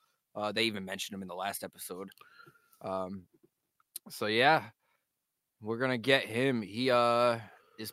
Uh, they even mentioned him in the last episode. Um, so yeah, we're gonna get him. He uh is